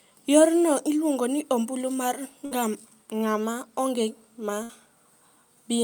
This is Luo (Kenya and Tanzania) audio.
Yorno iluongo ni ombulu mar ng'ama onge, ma